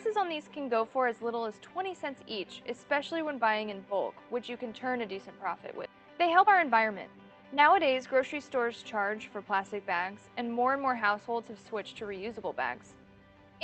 on these can go for as little as 20 cents each, especially when buying in bulk, which you can turn a decent profit with. They help our environment. Nowadays, grocery stores charge for plastic bags, and more and more households have switched to reusable bags.